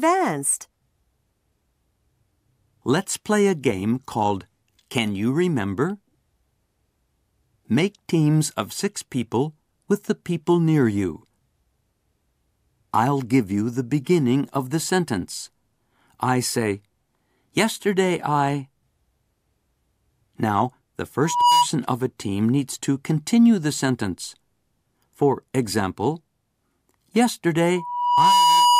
Advanced. Let's play a game called Can You Remember? Make teams of six people with the people near you. I'll give you the beginning of the sentence. I say, Yesterday I. Now, the first person of a team needs to continue the sentence. For example, Yesterday I went